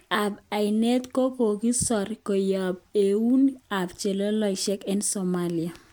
kap ainet kokokisor koyob euneg kap chelesoshek eng Somalia.